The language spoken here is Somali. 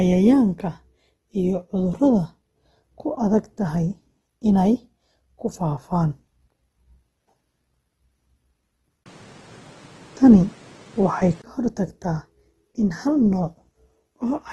cayayaanka iyo cudurrada ku adag tahay inay ku faaftaan. Tani waxay ka hortagtaa in hal nooc oo